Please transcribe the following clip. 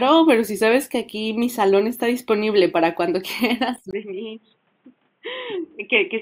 pero si sabes que aquí mi salón está disponible para cuando quieras venir, que, que